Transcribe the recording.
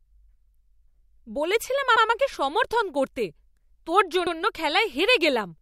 বলেছিলাম আমাকে সমর্থন করতে। তোর জন্য খেলায় হেরে গেলাম।